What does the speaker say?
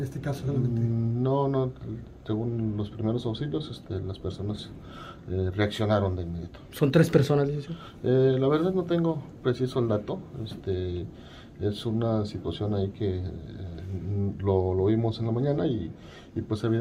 este caso realmente. Mm, no, no, según los primeros auxilios, este, las personas eh, reaccionaron de inmediato. ¿Son tres personas, dice? Eh, la verdad no tengo preciso el dato. Este, es una situación ahí que eh, lo, vimos en la mañana y, y, pues